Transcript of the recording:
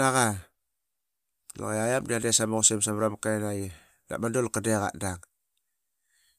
laqi yayam de yandet samaqusim samrama kenaiyi dap madalka de qatdang.